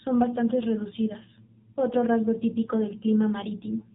son bastantes reducidas, otro rasgo típico del clima marítimo.